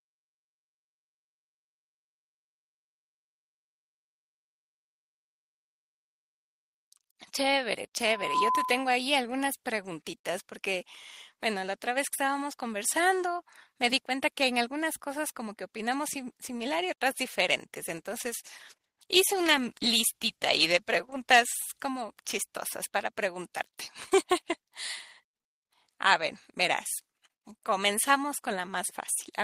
Chévere, chévere. Yo te tengo ahí algunas preguntitas porque, bueno, la otra vez que estábamos conversando, me di cuenta que en algunas cosas como que opinamos sim- similar y otras diferentes. Entonces, hice una m- listita ahí de preguntas como chistosas para preguntarte. A ver, verás, comenzamos con la más fácil. A